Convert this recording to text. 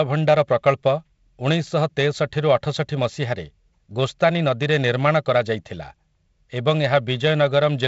ଜଳଭଣ୍ଡାର ପ୍ରକଳ୍ପ ଉଣେଇଶଶହ ତେଷଠିରୁ ଅଠଷଠି ମସିହାରେ ଗୋସ୍ତାନୀ ନଦୀରେ ନିର୍ମାଣ କରାଯାଇଥିଲା, ଏବଂ ଏହା ବିଜୟନଗରମ୍